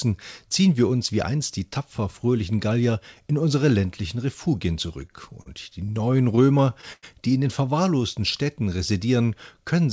ziehen wir uns wie einst die tapfer fröhlichen Gallier in unsere ländlichen Refugien zurück, und die neuen Römer, die in den verwahrlosten Städten residieren, können